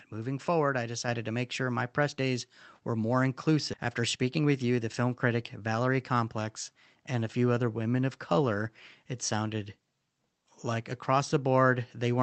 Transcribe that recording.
Moving forward, I decided to make sure my press days were more inclusive. After speaking with you, the film critic Valerie Complex, and a few other women of color, it sounded like across the board, they